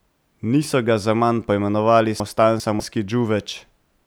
Niso ga zaman poimenovali samostanski džuveč.